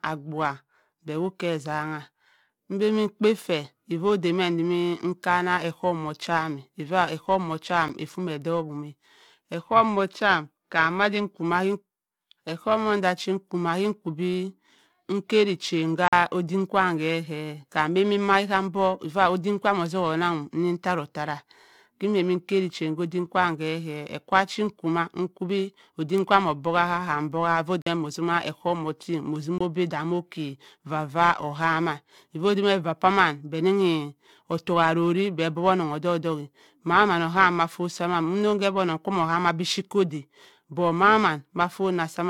aghubua bẹ wokeẹ ezanna em bẹn bi mkpa fẹ odemme ezimmi ekan-ẹ ẹ’ohohm wo chamma eva ẹ’ohohm wo chamm ava mẹ dokumma ẹ’ohohm wo chamm madin nkoma e’ọhọhm m’ehi nko ma di nka bẹ nnku karri ghaan ka odim kwaam ke-bhẹ kam mbẹndi wag-ẹ kam ọbọk odim kwaam ozuru onnang mm ezimma ottot-ottara kẹ bẹnbi kari ghaan ka odim kwaam bhe-hẹ ekwa chi nnko mạ nnko bẹ odim kwaam obhok-a kam obhak-a ofọ odamẹ mo si mma e’ohohm wotl ting mọ zimma ogha da moki va obhamm-a ovo da mẹ va paman bẹ nnin-ẹ ọttọku arinyi bẹ dowi onnong odok-dok-a maman ka fott sa ma nnong kẹ bẹ onnong wommo wommo buan biphyitt ko-da but maman ka fott sa